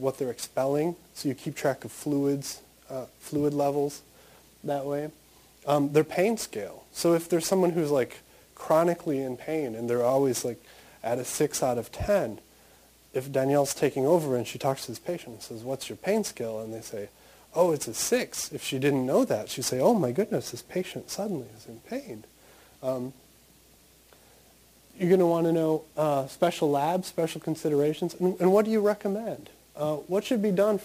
what they're expelling. So you keep track of fluids, uh, fluid levels that way. Um, their pain scale. So if there's someone who's like chronically in pain and they're always like at a six out of 10, if Danielle's taking over and she talks to this patient and says, What's your pain scale? And they say, Oh, it's a six. If she didn't know that, she'd say, Oh my goodness, this patient suddenly is in pain. Um, you're going to want to know uh, special labs, special considerations, and, and what do you recommend? Uh, what should be done for